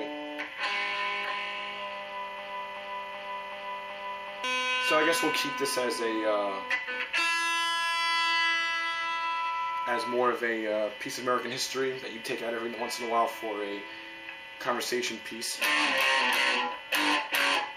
it. So I guess we'll keep this as a uh, as more of a uh, piece of American history that you take out every once in a while for a conversation piece.